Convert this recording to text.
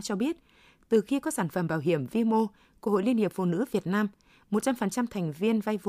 cho biết, từ khi có sản phẩm bảo hiểm Vi mô của Hội Liên hiệp Phụ nữ Việt Nam, 100% thành viên vay